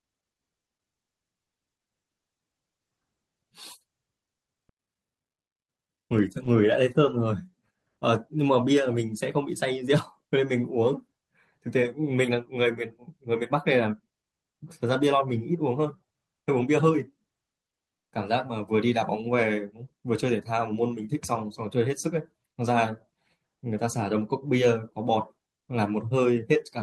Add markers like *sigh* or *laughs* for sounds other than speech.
ngửi ngửi đã thấy thơm rồi Ờ, nhưng mà bia là mình sẽ không bị say như rượu *laughs* nên mình uống thực tế mình là người miền người miền Bắc này là thật ra bia lon mình ít uống hơn tôi uống bia hơi cảm giác mà vừa đi đá bóng về vừa chơi thể thao một môn mình thích xong xong chơi hết sức ấy Xong ra người ta xả cho một cốc bia có bọt làm một hơi hết cả